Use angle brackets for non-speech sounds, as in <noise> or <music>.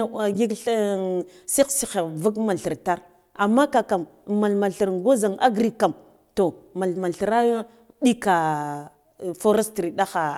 ngik thir <hesitation> sigh sigh vugh man thir amma ka kan man man thir gwoza agric kam man man thirhe nɗika forestry dakha